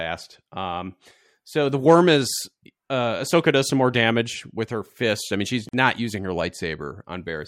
fast. Um, so the worm is uh, Ahsoka does some more damage with her fist. I mean, she's not using her lightsaber on Barris